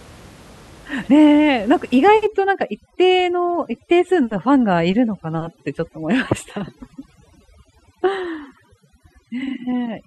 ねえ、なんか意外となんか一定の、一定数のファンがいるのかなってちょっと思いました。ねえ、